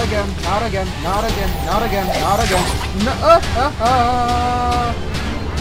again, not again, not again, not again, not again. No, uh, uh, uh.